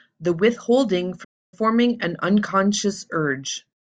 the withholding from performing an unconscious urge.